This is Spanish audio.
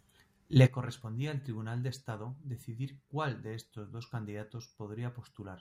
Le correspondía al Tribunal de Estado decidir cuál de estos dos candidatos podría postularse.